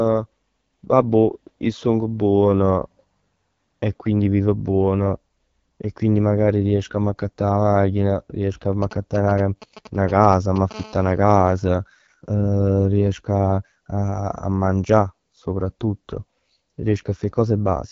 vabbuò ij stong buon e quindi vivo buon e quindi magari riesco a m'accattà 'a machina, m'accattà 'a casa, 'a m'affittà 'a casa. Riesco a a mangià soprattutto. Riesco a fa 'e cose basi